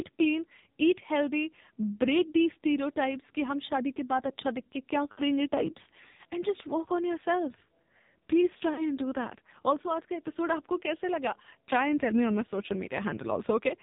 Eat clean, eat healthy, break these stereotypes कि हम शादी के बाद अच्छा दिख के क्या करेंगे types and just work on yourself. Please try and do that. Also, आज का एपिसोड आपको कैसे लगा Try and tell me on my social media handle also, okay?